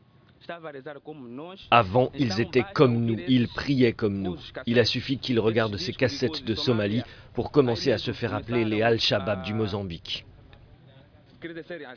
Avant, ils étaient comme nous, ils priaient comme nous. Il a suffi qu'ils regardent ces cassettes de Somalie pour commencer à se faire appeler les Al-Shabaab du Mozambique.